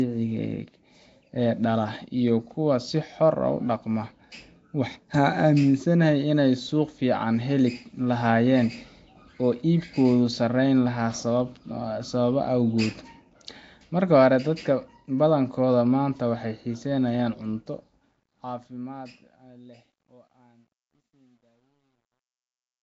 dabiiciga ah dhala iyo kuwa si xor ah u dhaqma , waxaan aaminsanahay inay suuq fiican heli lahaayeen oo iibkoodu sareyn lahaa sababo dhowr ah awgood. Marka hore, dadka badankood maanta waxay xiiseynayaan cuntooyin caafimaad leh oo aan la siinin dawooyin badan ama